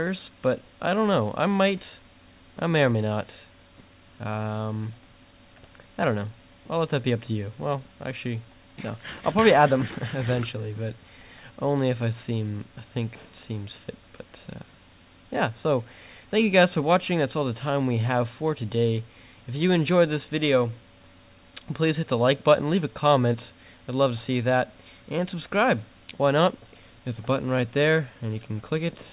but I don't know. I might, I may or may not. Um, I don't know. I'll let that be up to you. Well, actually, no. I'll probably add them eventually, but only if I seem I think it seems fit. But uh, yeah, so thank you guys for watching. That's all the time we have for today. If you enjoyed this video, please hit the like button, leave a comment. I'd love to see that, and subscribe. Why not? There's a button right there, and you can click it,